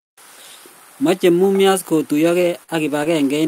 mache mumias kotuyogei ak kibagen'ege